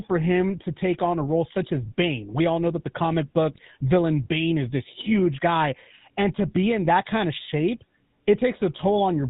for him to take on a role such as bane we all know that the comic book villain bane is this huge guy and to be in that kind of shape it takes a toll on your